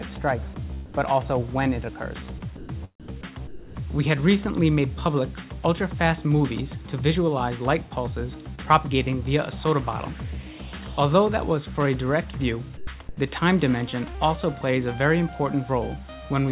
strikes, but also when it occurs. We had recently made public ultra-fast movies to visualize light pulses propagating via a soda bottle. Although that was for a direct view, the time dimension also plays a very important role when we